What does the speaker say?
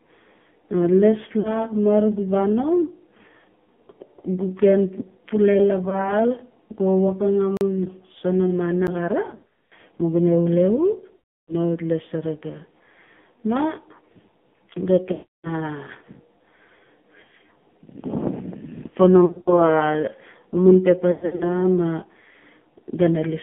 laas mur gu fanong gu ken pule la vaal guna wokang amun sanon moni karik manguna wule wut wut liis surugu. Maa gaken fanong go amun pepa sunum magana liis